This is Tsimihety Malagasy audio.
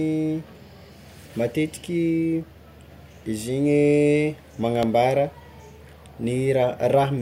matetiky izy igny magnambara ny raha raha